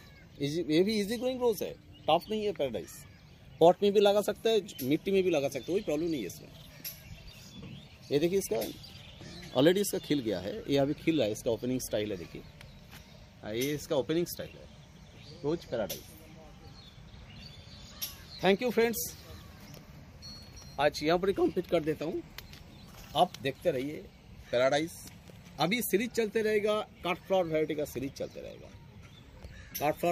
ये भी easy growing रोज है टॉप नहीं है पैराडाइस पॉट में भी लगा सकते हैं मिट्टी में भी लगा सकते हैं कोई प्रॉब्लम नहीं है इसमें ये देखिए इसका ऑलरेडी इसका खिल गया है ये अभी खिल रहा है इसका ओपनिंग स्टाइल है देखिए हाँ, ये इसका ओपनिंग स्टाइल है rose paradise thank you friends आज यहाँ पर कंप्लीट कर देता हूँ आप देखते रहिए पैराडाइज अभी सीरीज चलते रहेगा काट फ्लावर वेराइटी का सीरीज चलते रहेगा काटफ्लावर